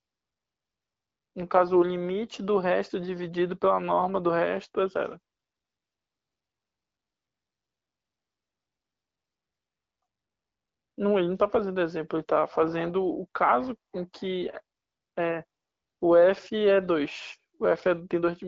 No caso, o limite do resto dividido pela norma do resto é zero. Não, ele não está fazendo exemplo, ele está fazendo o caso em que é, o f é dois O f é- tem duas